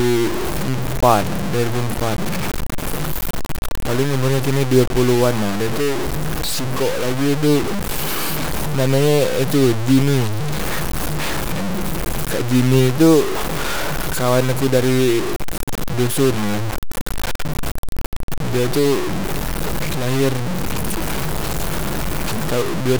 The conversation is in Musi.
ribu empat due ribu empat, paleng umornyo kini due poloan lah. Dah tu sikok lagi namenye itu jimi, nah ej kak jimi tu kawan aku dari doson e tu, dio tu laher tao due